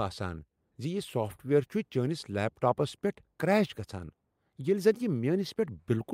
باسان زِ یِہ سافٹ ویئر چھ چٲنس لیپ ٹاپس پیٹھ کریش گژھان ییٚلہ زن یہ میٲنس پیٹھ بالکل